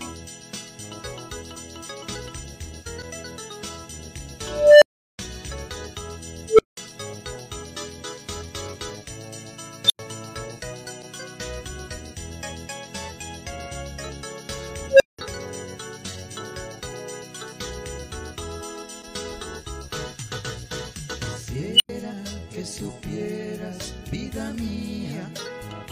supieras, vida mía,